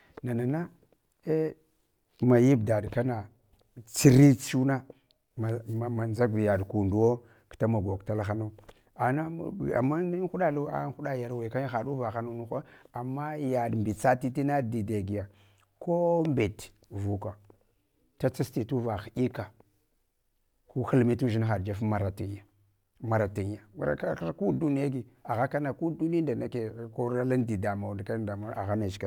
nana na ei mayib daɗkana tsiiribhhuna mamanzabyaɗ kunduwo, kdamagog talahanu gna ama an huɗa yarwi kana ha uvah hamu ko, ama yaɗ mbusati tina dide giya ko mbet vuka tatsasti tu vah hiɗka, ku hlmi tuʒin haɗ jef maratanya, maratanya, warka ku dunye ge aghakana duk munda kar alan dida mawa ndamawa agha nech kana